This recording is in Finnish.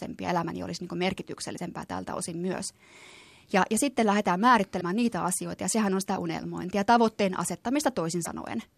ja elämäni olisi niin merkityksellisempää tältä osin myös. Ja, ja sitten lähdetään määrittelemään niitä asioita ja sehän on sitä unelmointia, tavoitteen asettamista toisin sanoen.